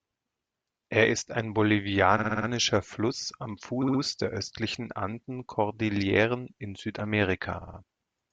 Er ist ein bolivianischer Fluss am Fuß der östlichen Anden-Kordilleren in Südamerika.